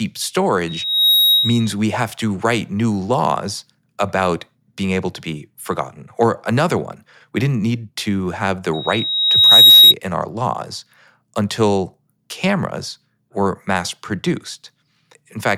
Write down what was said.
cheap storage means we have to write new laws about being able to be forgotten. Or another one, we didn't need to have the right to privacy in our laws until cameras were mass produced. In fact,